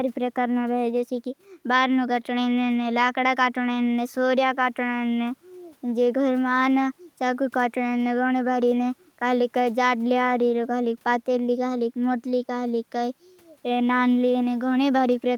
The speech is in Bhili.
प्रकारना बाये। जोसी की बार नो गटने ने। लाकड़ा गटने ने, सोर्या गटने ने। जे घर मान चाकु गटने ने, गोने बारी ने। कहली काई जाडली, कहली काई पातली, कहली काई मोटली, कहली काई नानली ने। गोने बारी